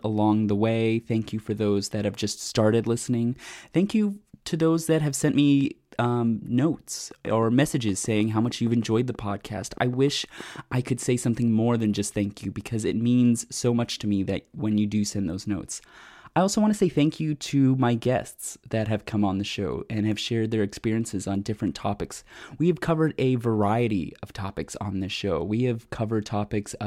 along the way. Thank you for those that have just started listening. Thank you to those that have sent me um, notes or messages saying how much you've enjoyed the podcast. I wish I could say something more than just thank you because it means so much to me that when you do send those notes. I also want to say thank you to my guests that have come on the show and have shared their experiences on different topics. We have covered a variety of topics on this show. We have covered topics